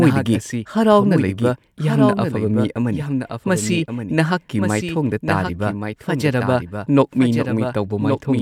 ꯅꯍꯥꯛ ꯑꯁꯤ ꯊꯃꯣꯏꯗꯒꯤ ꯍꯔꯥꯎꯅ ꯂꯩꯕ ꯌꯥꯝꯅ ꯑꯐꯕ ꯃꯤ ꯑꯃꯅꯤ ꯫ꯃꯁꯤ ꯅꯍꯥꯛꯀꯤ ꯃꯥꯏꯊꯣꯡꯗ ꯇꯥꯔꯤꯕ ꯐꯖꯔꯕ ꯅꯣꯛꯃꯤ-ꯅꯣꯛꯃꯤ